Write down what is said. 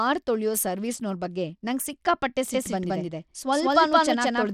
car ತೊಳ್ಯೋ ಸರ್ವಿಸ್ನೋರ್ ಬಗ್ಗೆ ನಂಗ್ ಸಿಕ್ಕಾಪಟ್ಟೆ ಸಿಟ್ಟ್‌ ಬಂದಿದೆ, ಸ್ವಲ್ಪನೂ ಚೆನಾಗ್‌